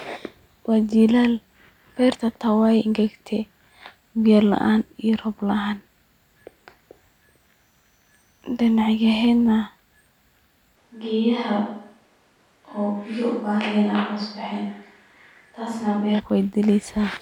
waa jilal, berta hata way engegte, biya laan iyo Rob laan, dhinacyaheena gedaha oo biyo ubahnen ay kahoos bexeen, taasna berta way dileysa